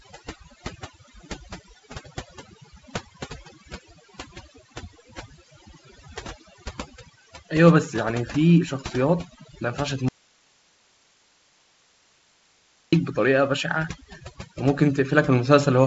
ايوه بس يعني في شخصيات ما ينفعش تموت فيك بطريقه بشعه وممكن تقفلك من المسلسل اللي هو